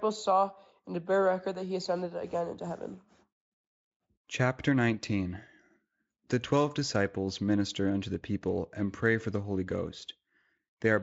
saw and to bear record that he ascended again into heaven. Chapter 19 The twelve disciples minister unto the people and pray for the Holy Ghost. They are